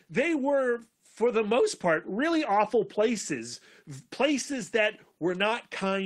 they were for the most part, really awful places, places that were not kind